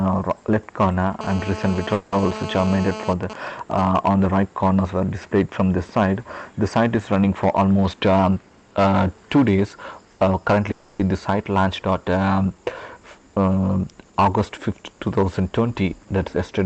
uh, left corner and recent withdrawals which are made for the uh, on the right corners were displayed from this side the site is running for almost um, two days currently the site launched dot um, um August 5th 2020 that's yesterday